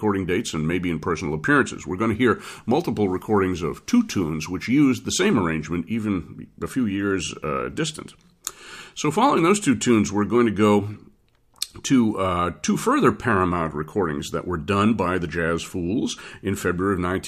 recording dates and maybe in personal appearances. We're going to hear multiple recordings of two tunes which used the same arrangement, even a few years uh, distant. So, following those two tunes, we're going to go to uh, two further Paramount recordings that were done by the Jazz Fools in February of